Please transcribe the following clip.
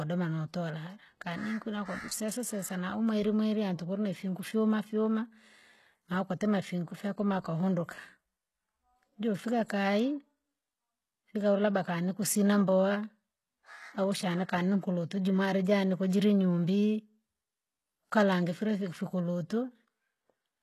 kudoma notolae kane nkurya kote sesesese naumwerimweri hantu kulininkufyuma fyuma, aukatema fyunku fyakumaka ukahunduka. Jofika kayi, fika labda kanikusina mbowa, aushana kaninkulutu jimware jani kujili nyumbi, ukalange fila fiki fikulutuu!